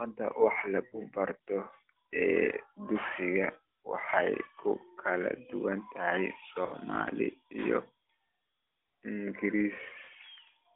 wax lagu barto ee dugsiyadu way ku kala duwan tahay Soomaali iyo Ingiriisi.